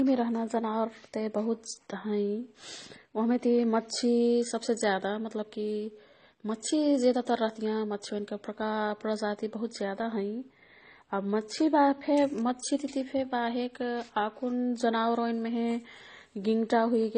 रह्ना जनावरते बहुत हैं। ओह्मेति मच्छी सब्से ज्यादा मतलबकी, मच्छी जेदातर रह्तियाँ। मच्छि ओईनके प्रकार, प्रजाति बहुत ज्यादा हैं। अब मच्छीतितीफे बाहेक आकुन जनावर ओईन्मेहे गिंगटा